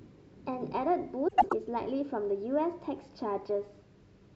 an added boost is likely from the U S tax changes